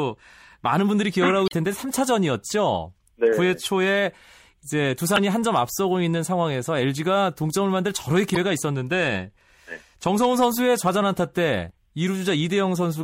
많은 분들이 기억을 하고 텐데 3차전이었죠. 네. 9회 초에 이제 두산이 한 점 앞서고 있는 상황에서 LG가 동점을 만들 절호의 기회가 있었는데 정성훈 선수의 좌전 안타 때 2루 주자 이대영